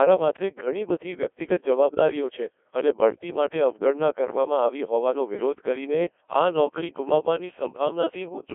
મારા માથે ઘણી બધી વ્યક્તિગત જવાબદારીઓ છે અને બઢતી માટે અવગણના કરવામાં આવી હોવાનો વિરોધ કરીને આ નોકરી ગુમાવવાની સંભાવનાથી હું